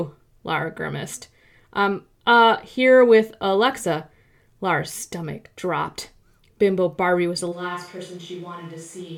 Lara grimaced. I'm um, uh, here with Alexa. Lara's stomach dropped. Bimbo Barbie was the last person she wanted to see,